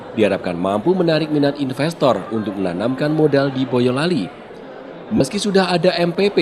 diharapkan mampu menarik minat investor untuk menanamkan modal di Boyolali. Meski sudah ada MPP,